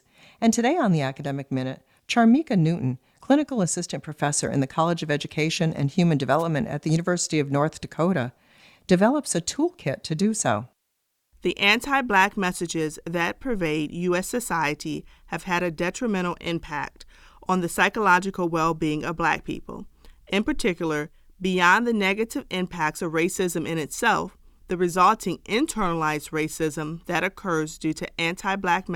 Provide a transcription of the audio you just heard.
and today on the Academic Minute, Charmeka Newton, clinical assistant professor in the College of Education and Human Development at the University of North Dakota, develops a toolkit to do so. The anti black messages that pervade U.S. society have had a detrimental impact on the psychological well being of black people. In particular, beyond the negative impacts of racism in itself, the resulting internalized racism that occurs due to anti black